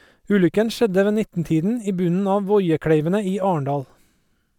Ulykken skjedde ved 19-tiden i bunnen av Voiekleivene i Arendal.